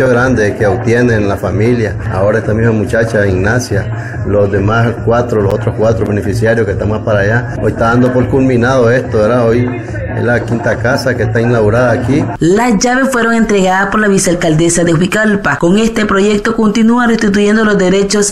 grande que obtienen la familia. Ahora esta misma muchacha, Ignacia, los demás cuatro, los otros cuatro beneficios que está más para allá. Hoy está dando por culminado esto, ¿verdad? Hoy es la quinta casa que está inaugurada aquí. Las llaves fueron entregadas por la vicealcaldesa de Huicalpa. Con este proyecto continúa restituyendo los derechos